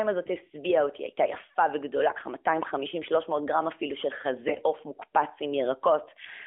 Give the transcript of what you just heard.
הזאת השביעה אותי, הייתה יפה וגדולה, ככה 250-300 גרם אפילו של חזה עוף מוקפץ עם ירקות.